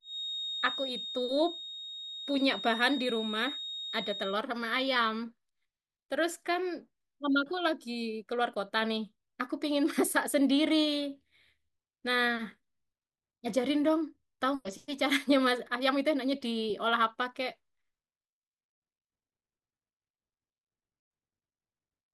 aku itu punya bahan di rumah, ada telur sama ayam. Terus kan mamaku lagi keluar kota nih, aku pingin masak sendiri. Nah, ajarin dong, tahu nggak sih caranya mas ayam itu enaknya diolah apa kek?